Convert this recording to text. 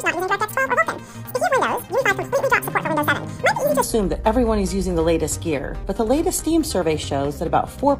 not using DirectX 12 or Vulkan. Speaking of Windows, UE5 completely dropped support for Windows 7. It might be easy to assume that everyone is using the latest gear, but the latest Steam survey shows that about